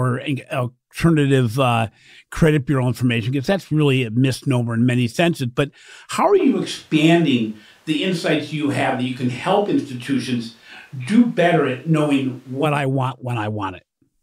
or alternative uh, credit bureau information because that's really a misnomer in many senses. But how are you expanding the insights you have that you can help institutions do better at knowing what I want when I want it?